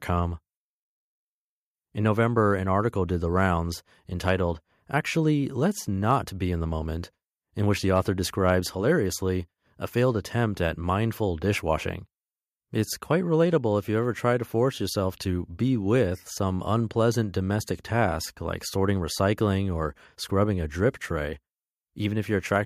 In November, an article did the rounds entitled, Actually, Let's Not Be in the Moment, in which the author describes hilariously a failed attempt at mindful dishwashing. It's quite relatable if you ever try to force yourself to be with some unpleasant domestic task like sorting recycling or scrubbing a drip tray. Even if you're attracted